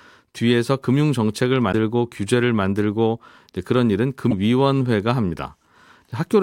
뒤에서 금융 정책을 만들고 규제를 만들고 그런 일은 금융위원회가 합니다. 학교로